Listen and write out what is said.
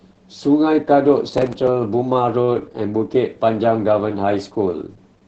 Sungei Kadut Central Burmah Road and Bukit Panjang Govern High School